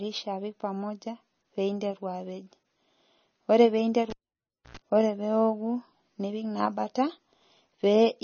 apik pamoja, peinteru apej. Ore peinteru ore peoku, nipik naa bata, pee